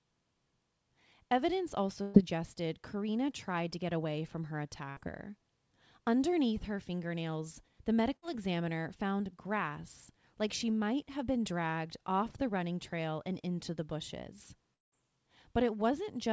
Evidence also suggested Karina tried to get away from her attacker. Underneath her fingernails, the medical examiner found grass, like she might have been dragged off the running trail and into the bushes. But it wasn't